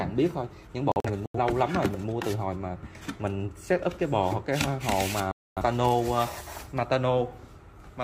bạn biết thôi những bộ này mình mua lâu lắm rồi mình mua từ hồi mà mình set up cái bò cái hoa hồ mà matano matano